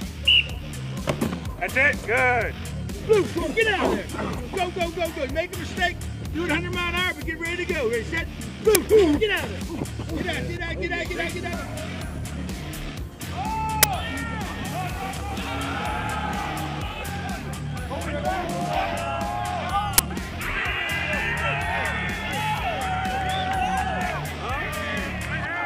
That's it, good. Blue, go, get out of there. Go, go, go, go. Make a mistake. Do it 100 mile an hour, but get ready to go. Ready, set, blue, get out of there. Get out, get out, get out, get out, get out.